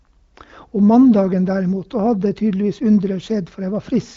Om mandagen, derimot, da hadde tydeligvis underet skjedd, for jeg var frisk.